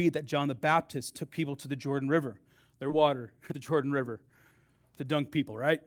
that John the Baptist took people to the Jordan River. There water at the Jordan River to dunk people, right?